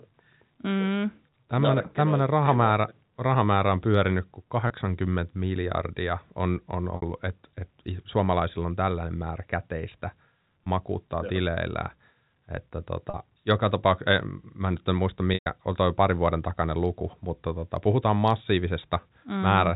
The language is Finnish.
Mm. Tällainen rahamäärä, rahamäärä on pyörinyt, kun 80 miljardia on, on ollut, että et suomalaisilla on tällainen määrä käteistä makuuttaa Joo. tileillä. Että tota, joka tapauksessa, eh, mä nyt en muista mikä, on toi parin vuoden takainen luku, mutta tota, puhutaan massiivisesta mm. määrästä